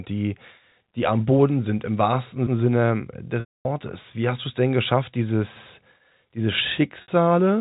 die, die am Boden sind, im wahrsten Sinne des Wortes? Wie hast du es denn geschafft, dieses, diese Schicksale,